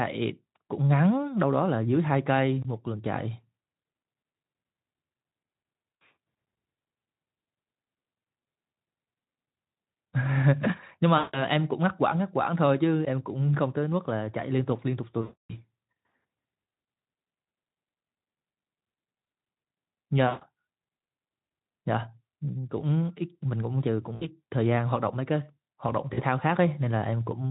chạy cũng ngắn đâu đó là dưới hai cây một lần chạy nhưng em cũng ngắt quãng ngắt quãng thôi chứ em cũng không tới mức là chạy liên tục liên tục tù nhờ nhờ cũng ít mình cũng trừ cũng ít thời gian hoạt động mấy cái hoạt động thể thao khác ấy nên là em cũng